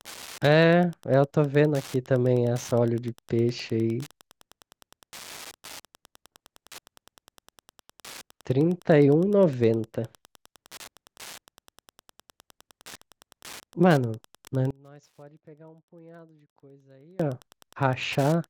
É, eu tô vendo aqui também essa óleo de peixe aí, trinta e R$ noventa. Mano, nó- nós pode pegar um punhado de coisa aí, ó, rachar